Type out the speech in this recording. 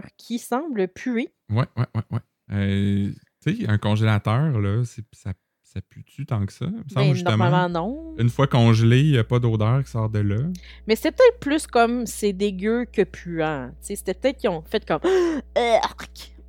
qui semblent puer Ouais, ouais, ouais, ouais. Euh, tu sais, un congélateur, là, ça, ça pue-tu tant que ça? Ben, justement, non. Une fois congelé, il n'y a pas d'odeur qui sort de là. Mais c'était peut-être plus comme c'est dégueu que puant. C'était peut-être qu'ils ont fait comme